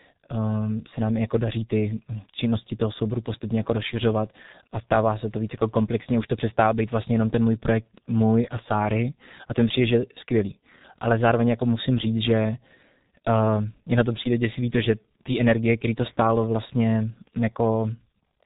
ehm, se nám jako daří ty činnosti toho souboru postupně jako rozšiřovat a stává se to víc jako komplexně, už to přestává být vlastně jenom ten můj projekt, můj a Sáry a ten přijde, že skvělý. Ale zároveň jako musím říct, že ehm, je na tom přijde děsivý to, že té energie, který to stálo vlastně jako